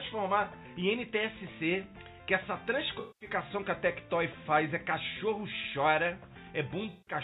transformar em NTSC, que essa transcodificação que a Tectoy faz é cachorro chora, é bunda